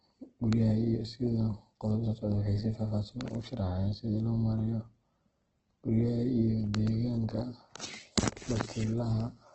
bakaylaha: